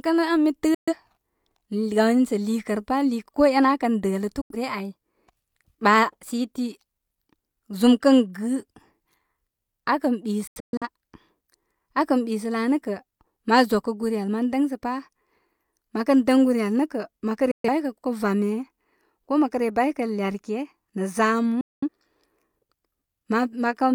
nə' ən mi tə'ə' wan sə' liikə rə pā liikə koo enə' aa kə dələ tukə re ai ba' siti, zum kə gɨɨ aa kən ɓisə laa, aa kə ɓi sə laa nə kə'. mā zwəkə gur yal mā dən sə pā. Mə kən dəŋ gur yal nə' kə', mə kə aykə kə vwame, ko mə kə re bay kə lerkee nə zamuu. Mə kə